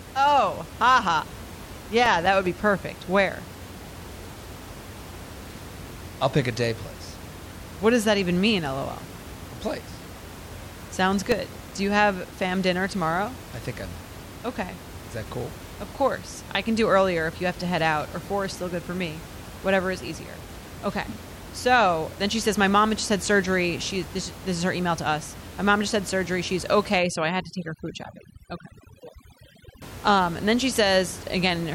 Oh, haha. Yeah, that would be perfect. Where? I'll pick a day place. What does that even mean, lol? A place. Sounds good. Do you have fam dinner tomorrow? I think I may. Okay. Is that cool? Of course. I can do earlier if you have to head out, or four is still good for me. Whatever is easier. Okay. So then she says, My mom just had surgery. She this, this is her email to us. My mom just had surgery. She's okay, so I had to take her food shopping. Okay. Um, and then she says, again,